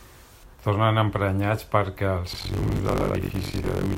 Tornen emprenyats perquè els llums de l'edifici de